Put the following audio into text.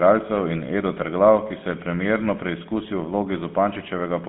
igralcev in Edo Terglav, ki se je premierno preizkusil v vlogi Zupančičevega